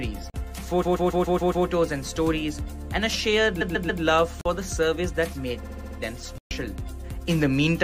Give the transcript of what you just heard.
memories, photos and stories, and a shared love for the service that made them special. In the meantime,